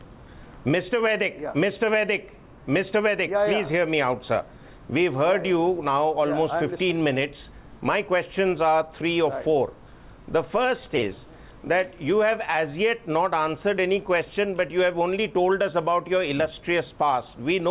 Mr. Vaidik. Mr. Vaidik. Mr. Vaidik. Please hear me out, sir. We've heard you now almost yeah, 15 minutes. My questions are three or right. four. The first is that you have as yet not answered any question, but you have only told us about your illustrious past. We